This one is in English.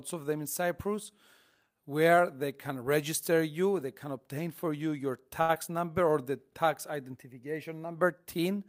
of them in Cyprus where they can register you, they can obtain for you your tax number or the tax identification number, TIN,